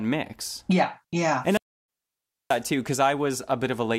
mix. Yeah, yeah. too, because I was a bit of a late